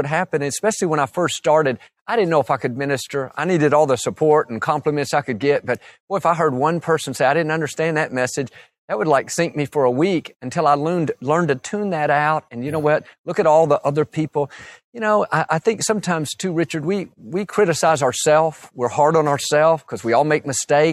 happen, especially when I first started. I didn't know if I could minister. I needed all the support and compliments I could get. But boy, if I heard one person say, I didn't understand that message, that would like sink me for a week until I learned, learned to tune that out. And you know what? Look at all the other people. You know, I, I think sometimes too, Richard, we, we criticize ourselves. We're hard on ourselves because we all make mistakes.